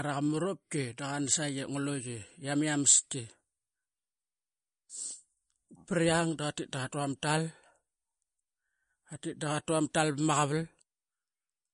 karaqa murupki daqan, saqi ip nguluqi. Ima iamaski priang deqatit daqa tuama tal katit daqa tuama tal pama qaval